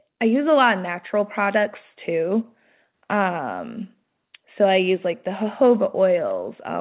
I use a lot of natural products too. Um, so I use like the jojoba oils. I'll